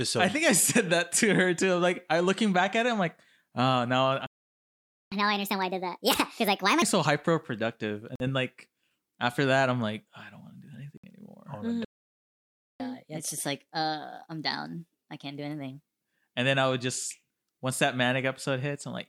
episode. I think I said that to her too. I'm like, I looking back at it, I'm like, oh, now now I understand why I did that. Yeah, because like, why am I so hyper productive? And then like after that, I'm like, I don't want to do anything anymore. I want to mm-hmm. die. Yeah. It's just like, uh, I'm down. I can't do anything. And then I would just once that manic episode hits, I'm like,